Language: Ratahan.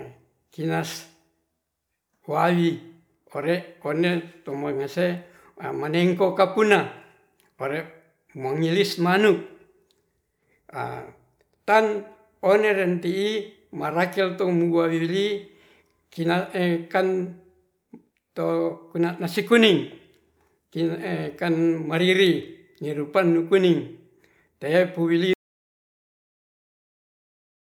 kinas wawi ore konen tumangase maningko ka puna ore momilis manu tan onerentii maraekel tuwawili kina kan to nasi kuning kan marieri rupan kuning tepuwili